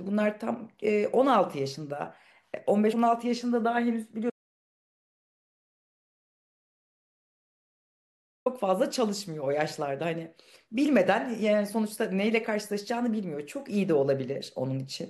bunlar tam e, 16 yaşında. E, 15-16 yaşında daha henüz biliyorsun çok fazla çalışmıyor o yaşlarda. Hani bilmeden yani sonuçta neyle karşılaşacağını bilmiyor. Çok iyi de olabilir onun için